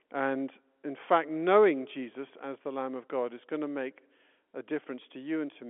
And in fact, knowing Jesus as the Lamb of God is going to make a difference to you and to